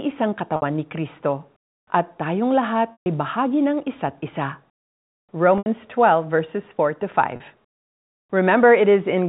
iisang katawan ni Kristo at tayong lahat ay bahagi ng isa't isa. Romans 12 verses 4 to 5. Remember, it is in